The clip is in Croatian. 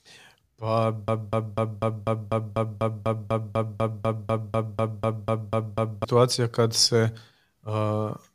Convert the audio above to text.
Pa situacija kad se